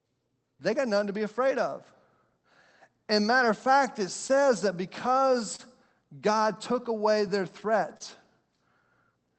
they got nothing to be afraid of. And matter of fact, it says that because God took away their threat,